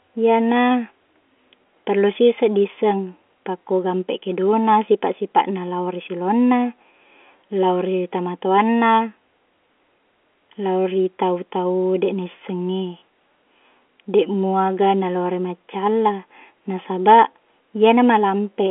iyena perlu siseng diisseng pakkuga ampek kedona, sipaq-sipaqna lao ri silongna, lao ri tomatoanna, lao ri tau-tau deq nissengngi. Deq muaga naloreng maccalla, nasabaq, iyena malampe